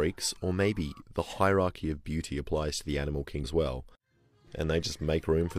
freaks, or maybe the hierarchy of beauty applies to the animal kingdom as well, and they just make room for